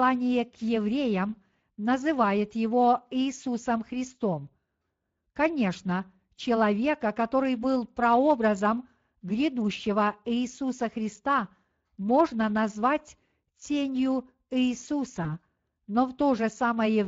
послание к евреям называет его Иисусом Христом. Конечно, человека, который был прообразом грядущего Иисуса Христа, можно назвать тенью Иисуса, но в то же самое